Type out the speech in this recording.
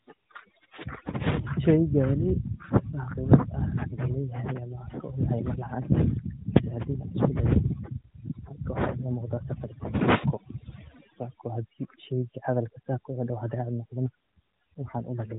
Sheygani wax khibrad ah oo aan u leyahay ma arko ,lakini haddii aan isku dayo halkan waxaa iiga muqdaa safaricom sacco . Hadalka ama sheyga sacco la dhaho haddii aan maqlo nah, waxaan u